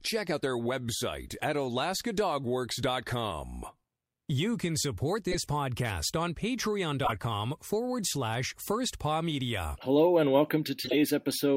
Check out their website at alaskadogworks.com. You can support this podcast on patreon.com forward slash first paw media. Hello, and welcome to today's episode